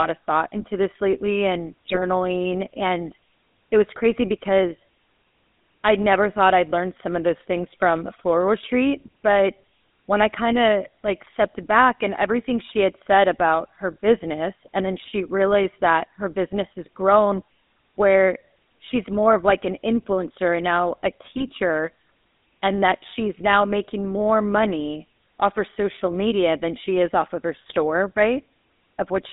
of thought into this lately and journaling. And it was crazy because I never thought I'd learn some of those things from a floral retreat. But when I kind of like stepped back and everything she had said about her business, and then she realized that her business has grown where she's more of like an influencer and now a teacher, and that she's now making more money off her social media than she is off of her store, right? of what